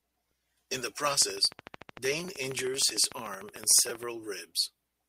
In the process, Dain injures his arm and several ribs.